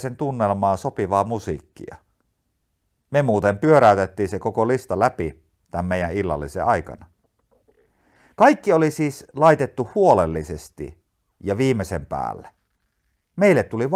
tunnelmaan sopivaa musiikkia. Me muuten pyöräytettiin se koko lista läpi tämän meidän illallisen aikana. Kaikki oli siis laitettu huolellisesti ja viimeisen päälle. Meille tuli